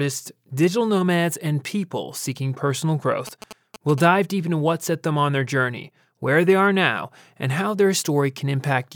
artists, digital nomads, and people seeking personal growth. We'll dive deep into what set them on their journey, where they are now, and how their story can impact